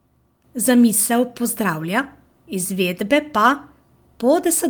Zamisel pozdravlja, izvedbe pa, po